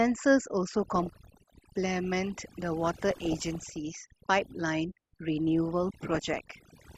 sensors also complement the water agency's pipeline renewal project